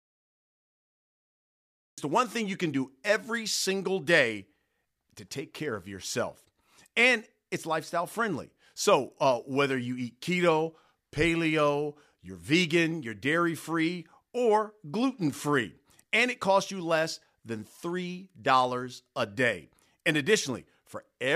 the one thing you can do every single day to take care of yourself. And it's lifestyle friendly. So, uh, whether you eat keto, paleo, you're vegan, you're dairy free, or gluten free, and it costs you less than $3 a day. And additionally, for